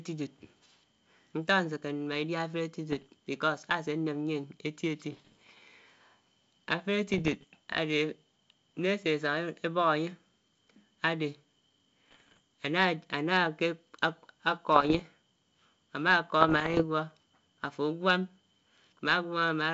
átidòt, nták ámsèkè mmà Idiá áfèrè átidòt because ásè nnèm mién. èti eti áfèrè átidót ádè nághà èsè sàngà ébòk ányè ádè ànà àkè ákóh ányè, ámákóh ámà áligwó àfó ágwám, ámá gwám ámá